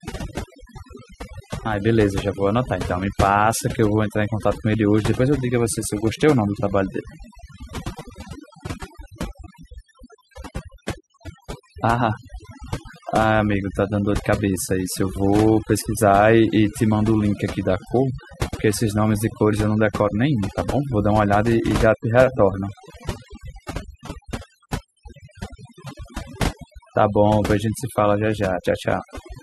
ai beleza, já vou anotar. Então, me passa que eu vou entrar em contato com ele hoje. Depois eu digo a você se eu gostei ou não do trabalho dele. Ah, ah, amigo, tá dando dor de cabeça isso. Eu vou pesquisar e, e te mando o link aqui da cor, porque esses nomes de cores eu não decoro nenhum, tá bom? Vou dar uma olhada e, e já te retorno. Tá bom, depois a gente se fala já já. Tchau, tchau.